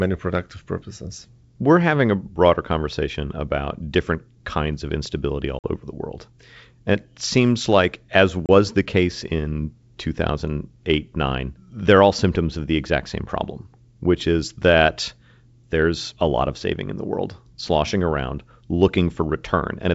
many productive purposes. We're having a broader conversation about different kinds of instability all over the world. It seems like, as was the case in 2008 9, they're all symptoms of the exact same problem, which is that there's a lot of saving in the world sloshing around looking for return and